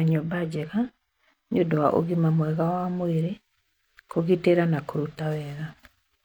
nyũmba njega nĩũndũ wa ũgima mwega wa mwĩrĩ, kũgitĩra na kũruta wega.